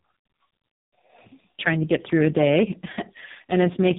trying to get through a day. and it's making